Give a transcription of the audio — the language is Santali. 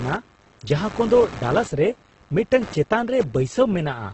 ᱟᱠᱟᱱᱟ ᱡᱟᱦᱟᱸ ᱠᱚᱫᱚ ᱰᱟᱞᱟᱥ ᱨᱮ ᱢᱤᱫᱴᱟᱝ ᱪᱮᱛᱟᱱ ᱨᱮ ᱵᱟᱹᱭᱥᱟᱹᱣ ᱢᱮᱱᱟᱜᱼᱟ